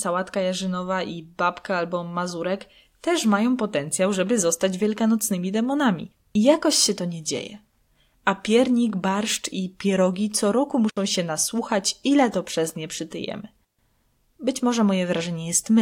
sałatka jarzynowa i babka albo mazurek też mają potencjał, żeby zostać wielkanocnymi demonami. I jakoś się to nie dzieje. A piernik, barszcz i pierogi co roku muszą się nasłuchać, ile to przez nie przytyjemy. Być może moje wrażenie jest